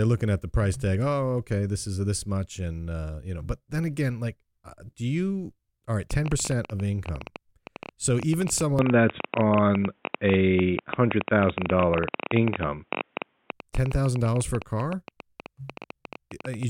looking at the price tag. Oh, okay, this is this much, and uh, you know. But then again, like, uh, do you? All right, ten percent of income. So even someone that's on a hundred thousand dollar income, ten thousand dollars for a car. Uh, you